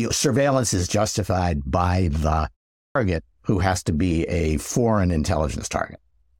surveillance is justified by the target who has to be a foreign intelligence target.